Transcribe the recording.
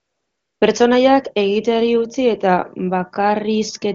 Pertsonaiak egiteari utzi eta bakarrizketak